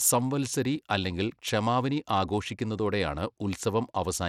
സംവത്സരി അല്ലെങ്കിൽ ക്ഷമാവനി ആഘോഷിക്കുന്നതോടെയാണ് ഉത്സവം